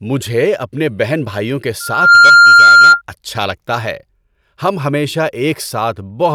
مجھے اپنے بہن بھائیوں کے ساتھ وقت گزارنا اچھا لگتا ہے۔ ہم ہمیشہ ایک ساتھ بہت